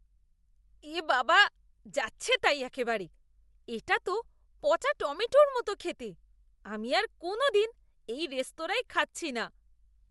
এ বাবা! যাচ্ছেতাই একেবারে! এটা তো পচা টমেটোর মতো খেতে, আমি আর কোনদিন এই রেস্তোরাঁয় খাচ্ছি না।